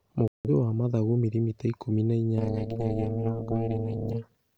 Mũguĩ wa mathagu milimita ikũmi na inyanya nginyagia mĩrongo ĩrĩ na inya